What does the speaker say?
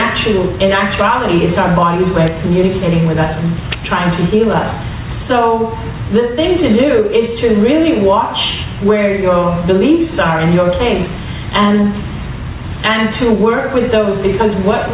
actual, in actuality, it's our body's way of communicating with us and trying to heal us. So the thing to do is to really watch where your beliefs are in your case and and to work with those because what